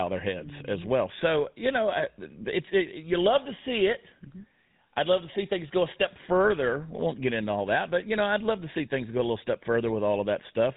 their heads mm-hmm. as well. So you know, uh, it's it, you love to see it. Mm-hmm I'd love to see things go a step further. We won't get into all that, but you know, I'd love to see things go a little step further with all of that stuff,